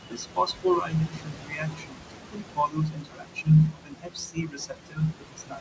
This phosphorylation reaction typically follows interaction of an Fc receptor with its ligand.